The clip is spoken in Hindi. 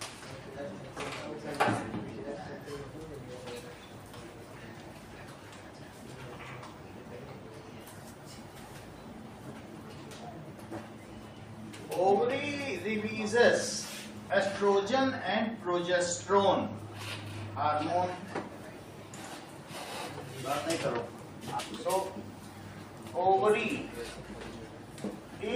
प्रोजेस्ट्रोन हार्मोन बात नहीं करो सो ओवरी